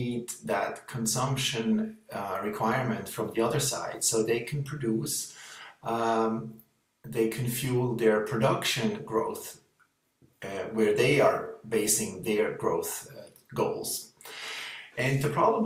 need that consumption uh, requirement from the other side so they can produce, um, they can fuel their production growth uh, where they are basing their growth uh, goals. And the problem